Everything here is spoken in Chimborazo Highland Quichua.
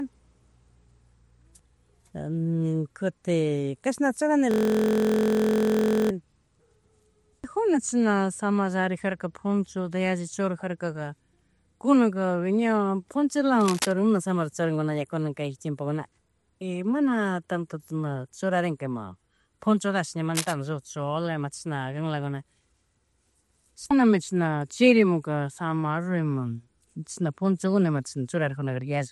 kutin kashnata churanilaka Kunan chashna samarrarijarka ponchota yalli churajarkaga, kunanka ña, poncholawan churan, na samarrota charigunanka ña kunan kay tiempokunaka y mana tanto chishna churarencka ima ponchotashi mana tanto lluchola ima chishna ganlakuna. Chishnami, chisna chirimunka, samarro ima chishna punchokuna ima chshna churarijuna karka yalli